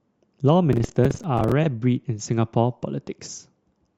Law Ministers are a rare breed in Singapore politics